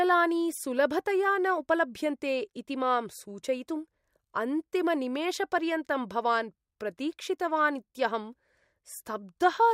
कौशलानि सुलभतया न उपलभ्यन्ते इति मां सूचयितुम् अन्तिमनिमेषपर्यन्तं भवान् प्रतीक्षितवानित्यहं स्तब्धः